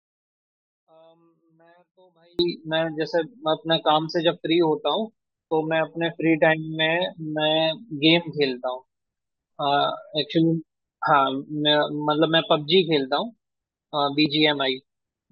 मैं जैसे मैं अपने काम से जब फ्री होता हूँ तो मैं अपने फ्री टाइम में मैं गेम खेलता हूँ एक्चुअली हाँ मैं मतलब मैं पबजी खेलता हूँ बीजीएमआई